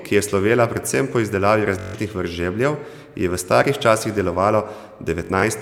ki je slovela predvsem po izdelavi različnih vrst žebljev, je v starih časih delovalo devetnajst